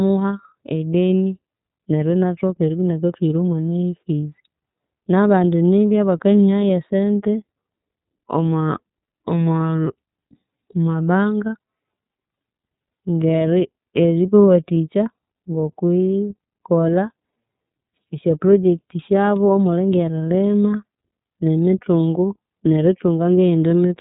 e deni neryo inathoka eribya inakathuhira omwana y'e fees, n'abandi nibya bakaniha y'esente omwa omwa omwa banka ng'eri eribawathikya ng'okwii kola esya project syabu, omuli ng'erilima n'emithungu, n'erithunga ng'eyindi